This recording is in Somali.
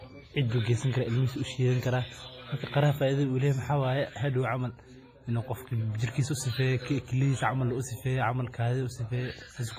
ayuu